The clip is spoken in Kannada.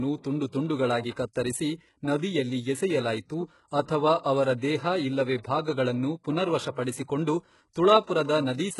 ತುಂಡುತುಂಡುಗಳಾಗಿ ಕತ್ತರಿಸಿ ನದಿಯಲ್ಲಿ ಎಸೆಯಲಾಯಿತು ಅಥವಾ ಅವರ ದೇಹ ಇಲ್ಲವೇ ಭಾಗಗಳನ್ನು ಪುನರ್ವಶಪಡಿಸಿಕೊಂಡು ತುಳಾಪುರದ ನದೀ